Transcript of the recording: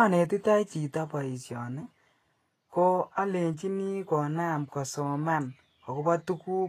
onetitoi chito boishoni ko olenjini konam kosoman akobo tukuk